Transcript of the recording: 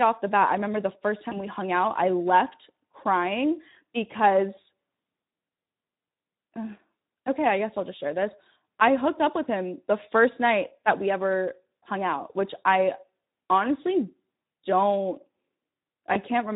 off the bat, I remember the first time we hung out, I left crying because. okay, I guess I'll just share this. I hooked up with him the first night that we ever hung out, which I honestly don't I can't